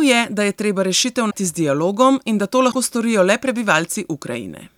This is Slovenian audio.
je, da je treba rešitev najti z dialogom in da to lahko storijo le prebivalci Ukrajine.